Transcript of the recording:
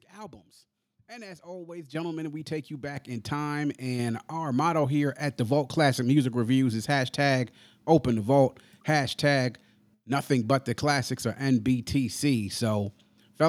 albums. And as always, gentlemen, we take you back in time. And our motto here at the Vault Classic Music Reviews is hashtag open the vault, hashtag nothing but the classics or NBTC. So,